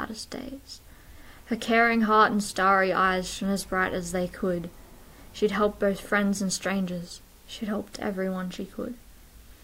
baddest days. Her caring heart and starry eyes shone as bright as they could. She'd helped both friends and strangers. She'd helped everyone she could.